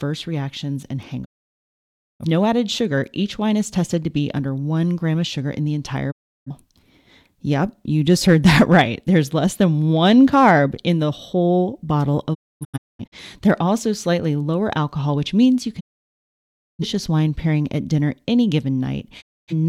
adverse reactions and hangovers. no added sugar, each wine is tested to be under 1 gram of sugar in the entire Yep, you just heard that right. There's less than one carb in the whole bottle of wine. They're also slightly lower alcohol, which means you can delicious wine pairing at dinner any given night and